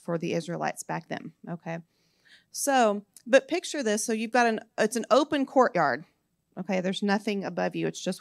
for the Israelites back then, okay? So, but picture this so you've got an, it's an open courtyard, okay? There's nothing above you, it's just